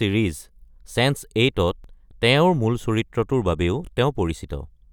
Series চেন্স৮-ত তেওঁৰ মূল চৰিত্ৰটোৰ বাবেও তেওঁ পৰিচিত।